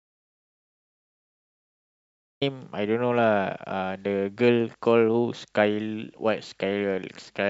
name I don't know lah uh the girl call who's sky what sky sky